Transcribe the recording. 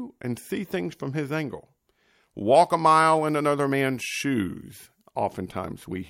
and see things from his angle. Walk a mile in another man's shoes, oftentimes we